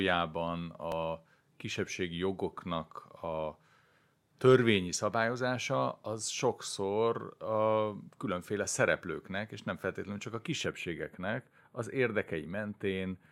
valójában a kisebbségi jogoknak a törvényi szabályozása az sokszor a különféle szereplőknek, és nem feltétlenül csak a kisebbségeknek, az érdekei mentén,